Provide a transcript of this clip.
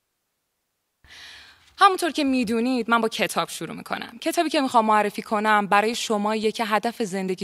همونطور که میدونید من با کتاب شروع میکنم کتابی که میخوام معرفی کنم برای شما که هدف زندگیتون